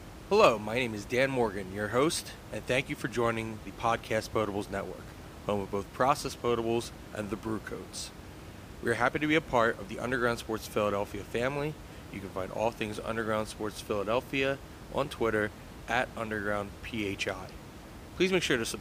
Hello, my name is Dan Morgan, your host, and thank you for joining the Podcast Potables Network, home of both Process Potables and the Brew Coats. We are happy to be a part of the Underground Sports Philadelphia family. You can find all things Underground Sports Philadelphia on Twitter at Underground PHI. Please make sure to